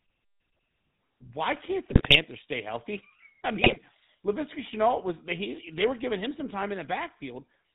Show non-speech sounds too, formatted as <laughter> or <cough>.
Why can't the Panthers stay healthy? <laughs> <laughs> I mean, Laviska Shenault was he they were giving him some time in the backfield,